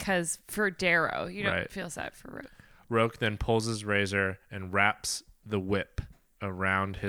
because for Darrow, you don't right. feel sad for Roque. Roque then pulls his razor and wraps the whip around his